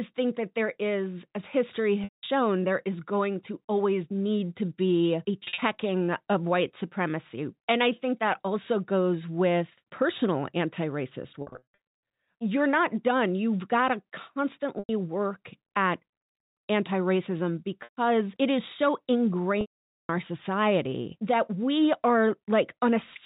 think that there is, as history has shown, there is going to always need to be a checking of white supremacy. And I think that also goes with personal anti racist work. You're not done. You've got to constantly work at anti racism because it is so ingrained our society that we are like on a